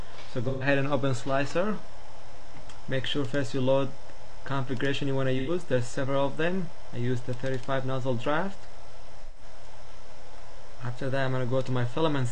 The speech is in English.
so go ahead and open slicer make sure first you load configuration you want to use there's several of them I use the 35 nozzle draft after that I'm gonna go to my filament